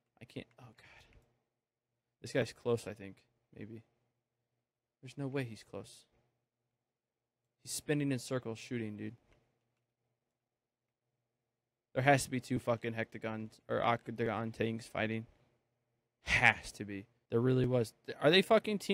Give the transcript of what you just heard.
I can't. Oh god, this guy's close. I think maybe. There's no way he's close. He's spinning in circles shooting, dude. There has to be two fucking hectagon or octagon tanks fighting. Has to be. There really was. Are they fucking